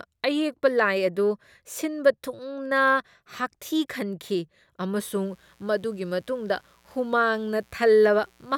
ꯑꯌꯦꯛꯄ ꯂꯥꯏ ꯑꯗꯨ ꯁꯤꯟꯕ ꯊꯨꯡꯅ ꯍꯥꯛꯊꯤ ꯈꯟꯈꯤ ꯑꯃꯁꯨꯡ ꯃꯗꯨꯒꯤ ꯃꯇꯨꯡꯗ ꯍꯨꯃꯥꯡꯅ ꯊꯜꯂꯕ